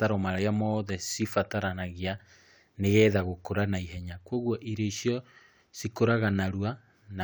marĩa mothe cibataranagia nĩgetha gũkũra naihenya. Kwoguo irio icio cikũraga narua na